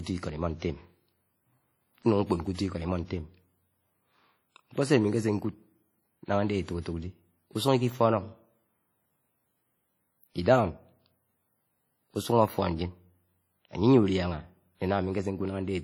útú íke̱d imọñté. ámi, núṉ mkpo̱ṇ ke̱ utu ikod imonte ami mkpo se ami ṉkésénkud naho ndehe Eto̱k- eto̱k de, ũsúṉ iki ñfo̱nó ìdo̱ñam u̱su̱n afon nyen, aye áyié uliáha ñṉé na̱ha̱ ámi̱ ṉke̱kud ṇaha nkekud